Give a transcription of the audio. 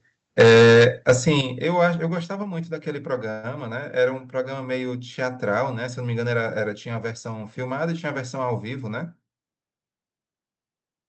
É, assim, eu, acho- eu gostava muito daquele programa, né? Era um programa meio teatral, né? Se eu não me engano, era, era, tinha a versão filmada e tinha a versão ao vivo, né?